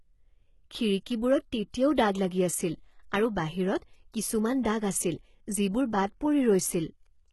খিৰিকীবোৰত তেতিয়াও দাগ লাগি আছিল আৰু বাহিৰত কিছুমান দাগ আছিল যিবোৰ বাদ পৰি ৰৈছিল।